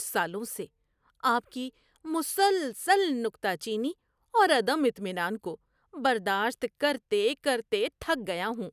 سالوں سے آپ کی مسلسل نکتہ چینی اور عدم اطمینان کو برداشت کرتے کرتے تھک گیا ہوں۔